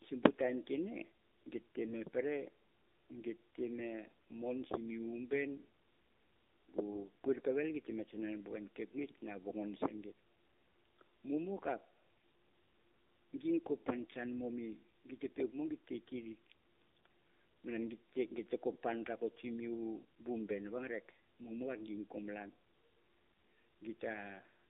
sim bu time nge gite me pere gita te be mon sim mi umben sim bu mumu quikavel git te bo kanga boo kepnitch na sen git, mumu kap gin no punchan git piuk mo guta tir malan git mo pun rakot sim mi ben wangarer mumu git tem no malan an gita